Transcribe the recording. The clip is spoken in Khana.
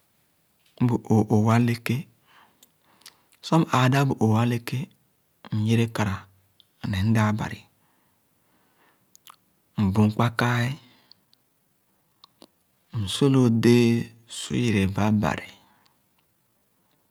bu ooh-ooh eleke. Sor m-ãã bu ooh-ooh eleké myere kara sah ne mdaa bari. Mbüün kpa kaa, msu lo déé sah yereba bari.